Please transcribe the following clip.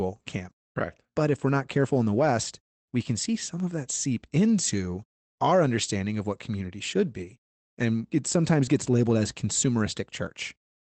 camp. Correct. But if we're not careful in the West, we can see some of that seep into our understanding of what community should be. And it sometimes gets labeled as consumeristic church.